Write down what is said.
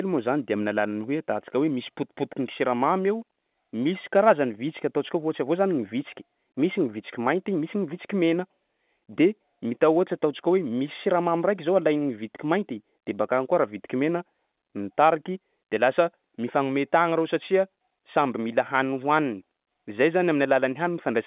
moa zany de amin'ny alalan'ny hoe atantsika hoe misy potipotiky gny siramamy eo misy karazany vitsika ataontsika ohatsy avao zany ny vitsika misy ny vitsiky mainty misy ny vitsiky mena de mita- ohatra ataontsika hoe misy siramamy raiky zao alain'ny vitiky mainty de baka agny koa ravitiky mena mitariky de lasa mifagnome tagna reo satria samby mila hany hohany, zay zany amin'ny alalan'ny hany ifandraisan'ny